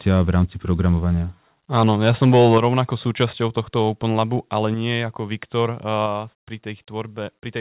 ťa v rámci programovania? Áno, ja som bol rovnako súčasťou tohto Open Labu, ale nie ako Viktor uh, pri, tej tvorbe, pri